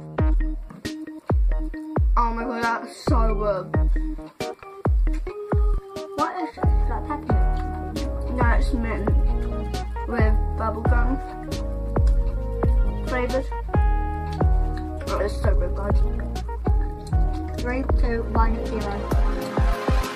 over. What is that happening? it's mint with bubblegum flavours. That is so good, guys. Three, two, one, zero.